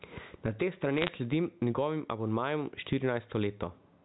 Na teh straneh sledim njegovim abonmajem štirinajsto leto.